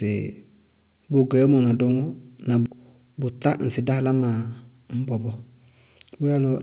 bʋ gɛɛmɔ na dɔŋɔ, bʋ bʋtá ñŋsɩ dá áláma ñbɔ bɔɔ. Bʋyáa lɔ